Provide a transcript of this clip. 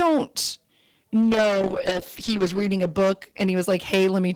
don't know if he was reading a book and he was like, "Hey, let me